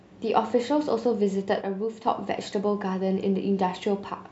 the officials also visited a rooftop vegetable garden in the industrial park